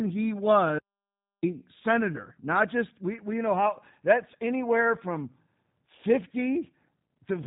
he was a senator. Not just we we know how that's anywhere from 50 to,